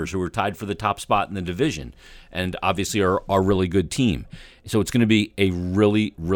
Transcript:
who are tied for the top spot in the division and obviously are, a really good team. So it's going to be a really, really